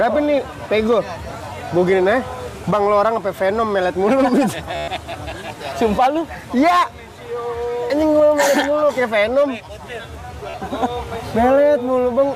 berapa nih pego gue gini nih eh, bang lo orang apa venom melet mulu Sumpah lu? Iya. Anjing mau melet mulu kayak Venom. melet mulu, Bang.